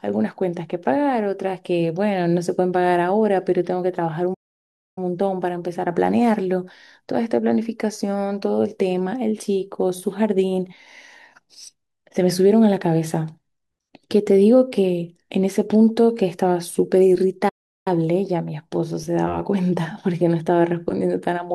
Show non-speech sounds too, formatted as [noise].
algunas cuentas que pagar, otras que bueno, no se pueden pagar ahora, pero tengo que trabajar un montón para empezar a planearlo. Toda esta planificación, todo el tema, el chico, su jardín, se me subieron a la cabeza. Que te digo que en ese punto que estaba súper irritable, ya mi esposo se daba cuenta [laughs] porque no estaba respondiendo tan